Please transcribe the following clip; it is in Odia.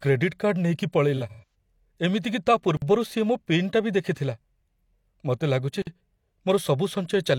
କ୍ରେଡିଟ୍ କାର୍ଡ଼୍ ନେଇକି ପଳେଇଲା । ଏମିତିକି ତା'ପୂର୍ବରୁ ସିଏ ମୋ ପିନ୍‌ଟା ବି ଦେଖିଥିଲା । ମତେ ଲାଗୁଚି, ମୋର ସବୁ ସଞ୍ଚୟ